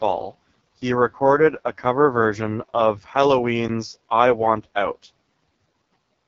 he recorded a cover version of Helloween's I Want Out.